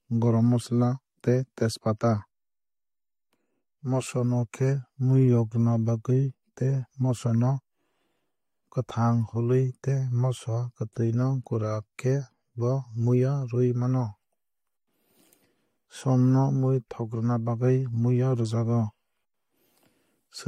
gorom mosola tei tejpata. Moso no khe mui yokrwna bagwui tei moso no kwthang hului tei moso kwthaui no gura khe bo mui o rwio mano. Som no mui thokrwna bagwui mui o rwjago.